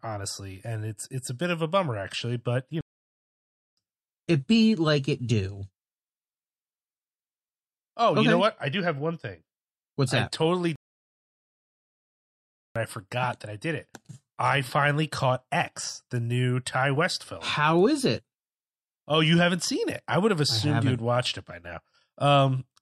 honestly. And it's it's a bit of a bummer, actually, but you It be like it do. Oh, okay. you know what? I do have one thing. What's that? I totally then I forgot that I did it. I finally caught X, the new Ti West film. How is it? Oh, you haven't seen it. I would have assumed you had watched it by now. Um,